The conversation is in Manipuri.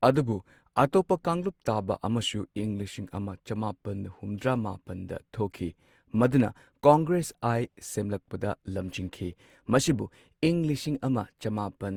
ꯑꯗꯨꯕꯨ ꯑꯇꯣꯞꯄ ꯀꯥꯡꯂꯨꯞ ꯇꯥꯕ ꯑꯃꯁꯨ ꯏꯪ ꯂꯤꯁꯤꯡ ꯑꯃ ꯆꯃꯥꯄꯟ ꯍꯨꯝꯗ꯭ꯔꯥ ꯃꯥꯄꯟꯗ ꯊꯣꯛꯈꯤ꯫ ꯃꯗꯨꯅ ꯀꯪꯒ꯭ꯔꯦꯁ ꯑꯥꯏ ꯁꯦꯝꯂꯛꯄꯗ ꯂꯝꯖꯤꯡꯈꯤ꯫ ꯃꯁꯤꯕꯨ ꯏꯪ ꯂꯤꯁꯤꯡ ꯑꯃ ꯆꯃꯥꯄꯟ